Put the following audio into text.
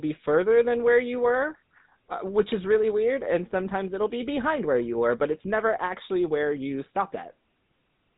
be further than where you were, uh, which is really weird. And sometimes it'll be behind where you were, but it's never actually where you stopped at.